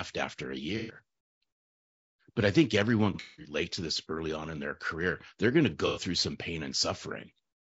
after a year but I think everyone can relate to this early on in their career. They're going to go through some pain and suffering.